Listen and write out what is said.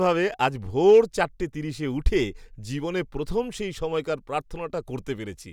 আজ ভোর চারটে তিরিশে উঠে জীবনে প্রথম সেই সময়কার প্রার্থনাটা করতে পেরেছি।